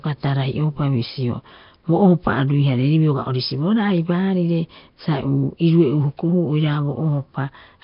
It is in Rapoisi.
tarai'oupa bisio, bo ohopa a ruihaareeri bioga orisibohara aibaarire sa iruee'uu hukuhuu oiraha bo ohopa